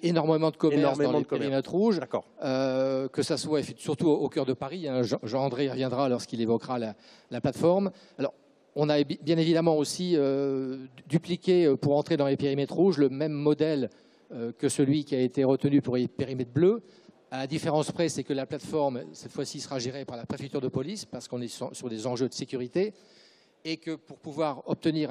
énormément de commerce dans les périmètres rouges. D'accord. Euh, que ça soit surtout au, cœur de Paris, hein, Jean-André reviendra lorsqu'il évoquera la, plateforme. Alors, on a bien évidemment aussi euh, dupliqué pour entrer dans les périmètres rouges le même modèle que celui qui a été retenu pour les périmètres bleus. À la différence près, c'est que la plateforme, cette fois-ci, sera gérée par la préfecture de police parce qu'on est sur des enjeux de sécurité et que pour pouvoir obtenir